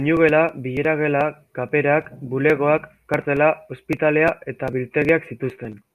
Bainugela, bilera-gela, kaperak, bulegoak, kartzela, ospitalea eta biltegiak zituzten.